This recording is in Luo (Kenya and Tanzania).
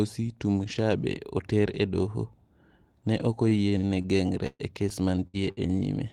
Tumushabe oter e doho, ne okoyiene geng're e kes mantie e nyime.